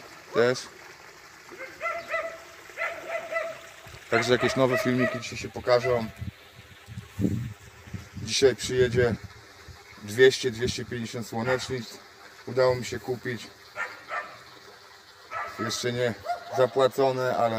też. Także jakieś nowe filmiki dzisiaj się pokażą. Dzisiaj przyjedzie 200-250 słonecznic. Udało mi się kupić. Jeszcze nie zapłacone, ale